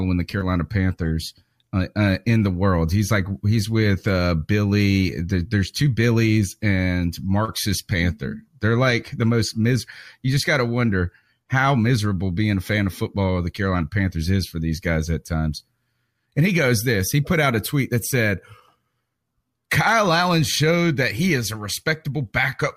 the Carolina Panthers, uh, uh, in the world. He's like he's with uh, Billy. there's two Billies and Marxist Panther. They're like the most mis. You just got to wonder how miserable being a fan of football or the Carolina Panthers is for these guys at times. And he goes this. He put out a tweet that said, Kyle Allen showed that he is a respectable backup